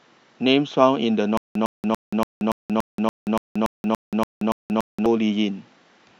Names found in The Toh Liying